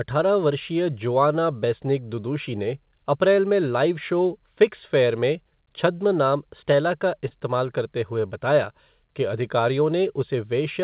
अठारह वर्षीय Joanna Besnik Dudushi, ने अप्रैल में लाइव शो 'फ़िक्स फ़ेयर' में छद्म नाम 'स्टेला' का इस्तेमाल करते हुए बताया कि अधिकारियों ने उसे वेश्या